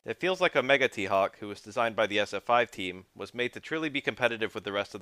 It feels like Omega T-Hawk, who was designed by the SF5 team, was made to truly be competitive with the rest of